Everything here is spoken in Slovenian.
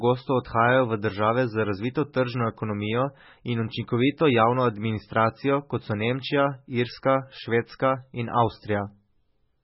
pogosto odhajajo v države z razvito tržno ekonomijo in učinkovito javno administracijo, kot so Nemčija, Irska, Švedska in Avstrija.